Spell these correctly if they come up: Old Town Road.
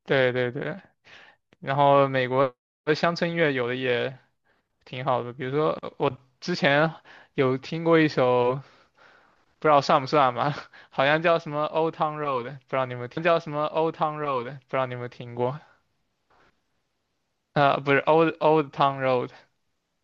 对对对。然后美国的乡村音乐有的也挺好的，比如说我之前有听过一首，不知道算不算吧，好像叫什么《Old Town Road》，不知道你有没有听过。呃，不是 Old Old Town Road，